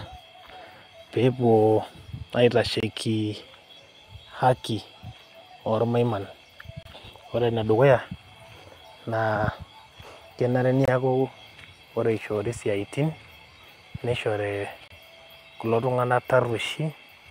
pee epuo aitasheki haki ormaiman ,ore ene dukuya kenare naa ore eishoori siaitin neishori kulo tunganak tarwoisho